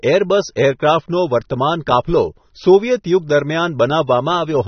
Airbus એરક્રાફ્ટનો વર્તમાન કાફલો સોવિયેત યુગ દરમિયાન બનાવવામાં આવ્યો